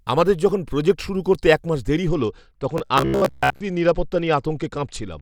আমাদের যখন প্রোজেক্ট শুরু করতে এক মাস দেরি হল, তখন আমি আমার চাকরির নিরাপত্তা নিয়ে আতঙ্কে কাঁপছিলাম।